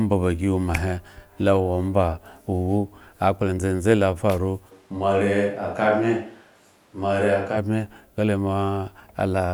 omba ba gi wo mahe lo wo omba iwu akpla ndzendze la faru, moare aka bmye, moare akambmye nga le moa ala